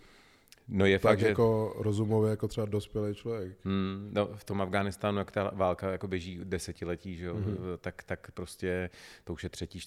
No je tak fakt, jako že... rozumově jako třeba dospělý člověk. Hmm, no, v tom Afganistánu, jak ta válka jako běží desetiletí, že jo, mm-hmm. tak, tak prostě to už je třetí,